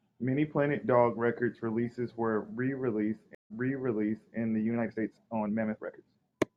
Many Planet Dog Records releases were re-released in the United States on Mammoth Records.